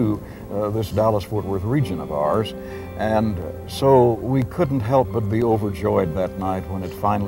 to uh, this Dallas Fort Worth region of ours. And uh, so we couldn't help but be overjoyed that night when it finally